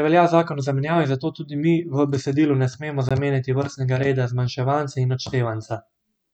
velja zakon o zamenjavi, zato tudi mi v besedilu ne smemo zamenjati vrstnega reda zmanjševanca in odštevanca.